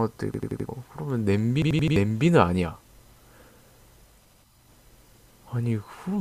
것도 있고 그러면 냄비 근데 냄비는 아니야 아니 그럼